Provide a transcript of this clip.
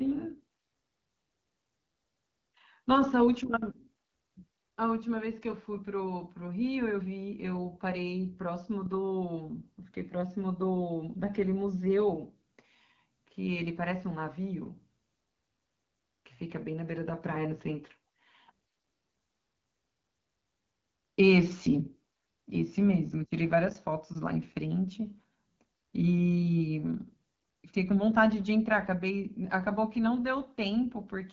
Sim. Nossa, a última A última vez que eu fui pro, pro Rio, eu vi, eu parei próximo do, eu fiquei próximo do, daquele museu que ele parece um navio, que fica bem na beira da praia, no centro. Esse, esse mesmo. Tirei várias fotos lá em frente e fiquei com vontade de entrar. Acabei, acabou que não deu tempo porque